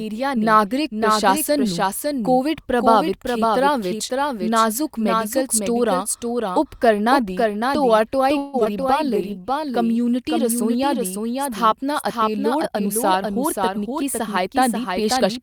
area ਨੇ ਨਾਗਰਿਕ ਪ੍ਰਸ਼ਾਸਨ ਨੂੰ ਕੋਵਿਡ ਪ੍ਰਭਾਵਿਤ ਖੇਤਰਾਂ ਵਿੱਚ ਨਾਜ਼ੁਕ ਮੈਡੀਕਲ ਸਟੋਰਾਂ ਉਪਕਰਣਾਂ ਦੀ ਢੋਆ ਢੁਆਈ ਗਰੀਬਾਂ ਲਈ ਕਮਿਉਨਿਟੀ ਰਸੋਈਆਂ ਦੀ ਸਥਾਪਨਾ ਅਤੇ ਲੋੜ ਅਨੁਸਾਰ ਹੋਰ ਤਕਨੀਕੀ ਸਹਾਇਤਾ ਦੀ ਪੇਸ਼ਕਸ਼